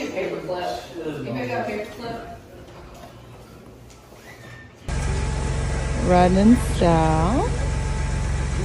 Garden